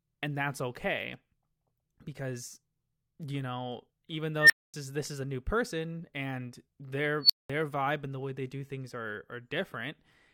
and that's okay because you know even is this is a new person and their their vibe and the way they do things are are different,